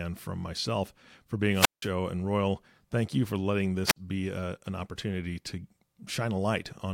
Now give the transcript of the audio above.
from myself for being show. And Royal, thank you for letting this be a, uh, an opportunity to shine a light on